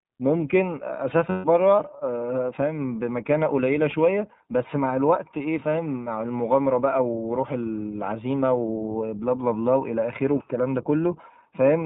ممكن اسافر بره فاهم بمكانه قليله شويه بس مع الوقت ايه فاهم مع المغامره بقى وروح العزيمه وبلا بلا بلا والى اخره والكلام ده كله فاهم